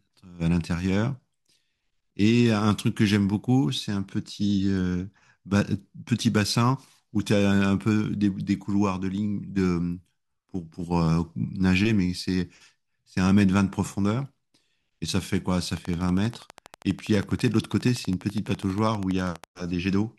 euh, à l'intérieur. Et un truc que j'aime beaucoup, c'est un petit, euh, ba- petit bassin où tu as un peu des, des couloirs de ligne de, pour, pour euh, nager, mais c'est, c'est un mètre 20 de profondeur. Et ça fait quoi? Ça fait vingt mètres. Et puis à côté, de l'autre côté, c'est une petite pataugeoire où il y a des jets d'eau.